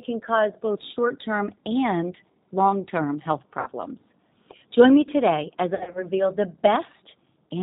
can cause both short term and long term health problems. Join me today as I reveal the best and